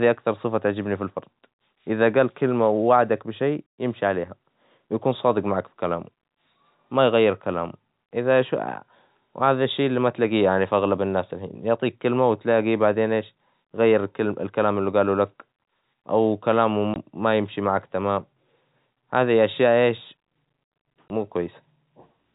هذي أكثر صفة تعجبني في الفرد إذا جال كلمة ووعدك بشي يمشي عليها يكون صادج معك كلامه ما يغير كلامه إذا وهذا الشي اللي ما تلاجيه يعني في أغلب الناس الحين يعطيك كلمة وتلاجي بعدين إيش غير الكلام اللي جاله لك أو كلامه ما يمشي معك تمام هذي أشياء إيش مو كويسة.